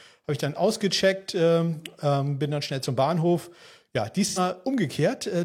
habe ich dann ausgecheckt, ähm, ähm, bin dann schnell zum Bahnhof. Ja, diesmal umgekehrt, äh,